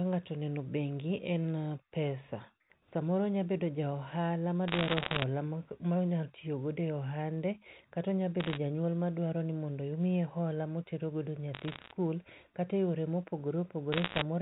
ngáto oneno bengi en pesa. Samoro nya bedo ja ohala madwaro hola ma onyalo tiyo godo e ohande, kata nyalo bedo janyuol ma dwaro ni mondo omiye hola ma otero godo nyathi sikul, kata e yore mopogore opogore. Samoro